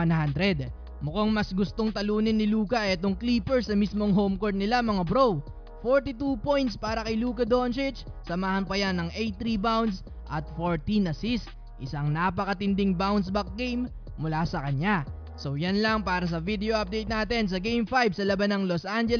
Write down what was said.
100. Mukhang mas gustong talunin ni Luka itong Clippers sa mismong home court nila mga bro. 42 points para kay Luka Doncic, samahan pa yan ng 8 rebounds at 14 assists. Isang napakatinding bounce back game mula sa kanya. So yan lang para sa video update natin sa Game 5 sa laban ng Los Angeles